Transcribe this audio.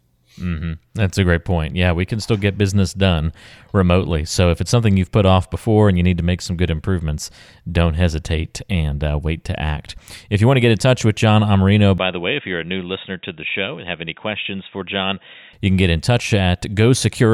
Mm-hmm. That's a great point. Yeah, we can still get business done remotely. So if it's something you've put off before and you need to make some good improvements, don't hesitate and uh, wait to act. If you want to get in touch with John Amarino, by the way, if you're a new listener to the show and have any questions for John, you can get in touch at